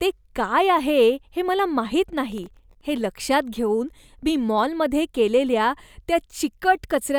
ते काय आहे हे मला माहीत नाही हे लक्षात घेऊन मी मॉलमध्ये केलेल्या त्या चिकट